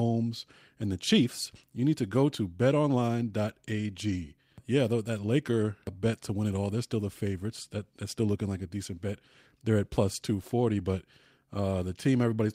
Mahomes and the Chiefs, you need to go to betonline.ag yeah, that Laker bet to win it all. They're still the favorites. That that's still looking like a decent bet. They're at plus two forty, but uh, the team everybody's